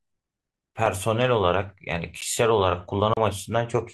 personel olarak yani kişisel olarak kullanım açısından çok iyi.